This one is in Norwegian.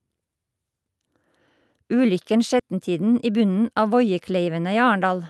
Ulykken skjedde 19-tiden i bunnen av Voiekleivene i Arendal.